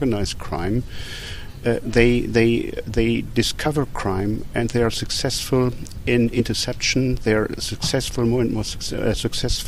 organized crime, uh, they they they discover crime and they are successful in interception. They are successful, more and more uh, successful